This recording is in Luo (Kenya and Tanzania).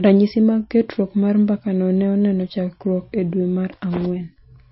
Ranyisi mag ketruok mar mbakano ne oneno chakruok e dwe mar ang�wen